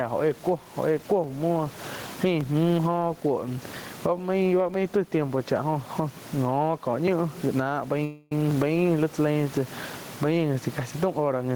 jo éh cuoh muo muoh ain mjuo jo cuoh, báh main báh main taih tiempo jó-jo ngo ko ñiuh já nah bain tsá lain tsá bain taum hora ngi tsáh